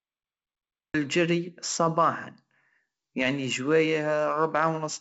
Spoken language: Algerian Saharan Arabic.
والجري صباحا يعني جوايه الربعة ونص